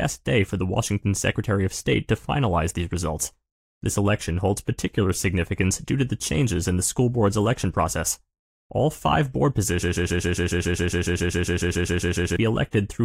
last day for the Washington Secretary of State to finalize these results. This election holds particular significance due to the changes in the school board's election process. All five board positions be elected through